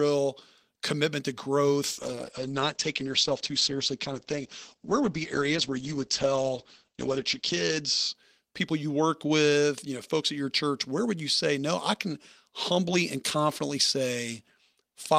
real commitment to growth, uh, a not taking yourself too seriously kind of thing. Where would be areas where you would tell, you know, whether it's your kids, people you work with, you know, folks at your church, where would you say, no, I can humbly and confidently say, follow